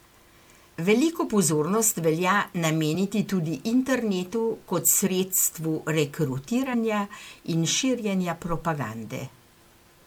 Veliko pozornost velja nameniti tudi internetu kot sredstvu rekrutiranja in širjenja propagande.